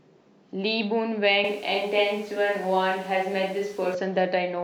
Lee Boon Wang and Tan Sin Aun has Met This Person that I know